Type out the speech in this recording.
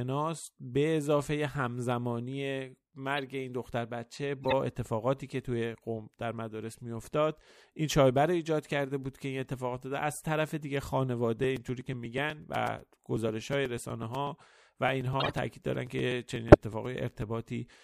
ناشناس به اضافه همزمانی مرگ این دختر بچه با اتفاقاتی که توی قوم در مدارس میافتاد این شایبه رو ایجاد کرده بود که این اتفاقات داده از طرف دیگه خانواده اینجوری که میگن و گزارش های رسانه ها و اینها تاکید دارن که چنین اتفاقی ارتباطی